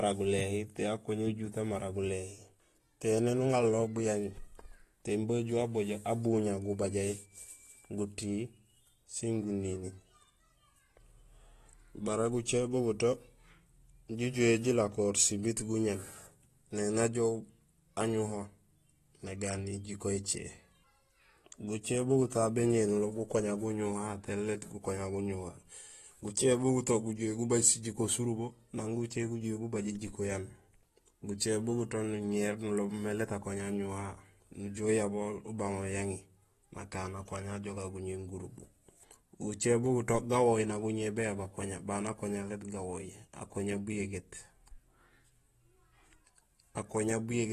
guléhi té akoña ajut amara guléhi té éni uŋanlool bu yaŋi té imbi uju abuña gubajahi gutihi sin gunini baré gucé buguto jijuhé jilakohor simiit guñéén néni ajoow añuho nagani éjiko écé; gucé buguto aw béñéril nurok gukoña guñuhoha tan lét gukoña guñuhoha; gucé buguto ujuhé gubaj sijiko surubo nang gucé gujuhé gubaj éjiko yanuur gucé buguto nuñéér nuloob umé lét akoña añuhoha nujuhé uyabol ubang hol yaŋi nakaan akoña ajoga guñéén gurubo; gucé buguto gawooy nak guñéér béyab akoña baan akoña lét gawooy akoña buyégét; akoña buyégét